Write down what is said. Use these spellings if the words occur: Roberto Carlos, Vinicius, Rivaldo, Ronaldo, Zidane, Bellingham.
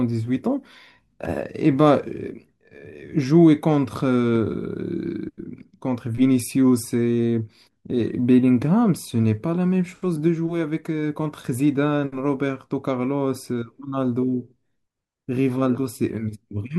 18 ans, et bah, euh, eh ben, euh, jouer contre, euh, contre Vinicius et, et Bellingham, ce n'est pas la même chose de jouer avec, euh, contre Zidane, Roberto Carlos, euh, Ronaldo, Rivaldo, c'est euh, c'est vraiment